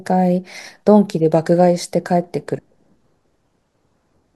回ドンキで爆買いして帰ってくる。